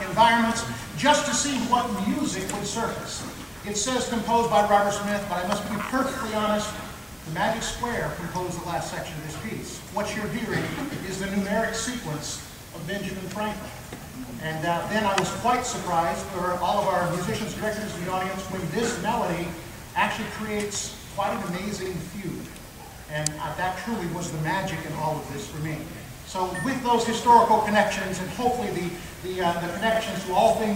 environments just to see what music would surface. It says composed by Robert Smith, but I must be perfectly honest, the magic square composed the last section of this piece. What you're hearing is the numeric sequence of Benjamin Franklin. And uh, then I was quite surprised for all of our musicians, directors in the audience, when this melody actually creates quite an amazing fugue. And uh, that truly was the magic in all of this for me. So with those historical connections and hopefully the, the, uh, the connections to all things